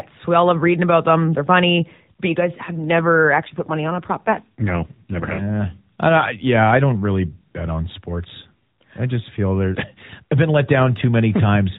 bets, we all love reading about them. They're funny, but you guys have never actually put money on a prop bet. No, never have. Yeah, I don't, yeah, I don't really bet on sports. I just feel there. I've been let down too many times.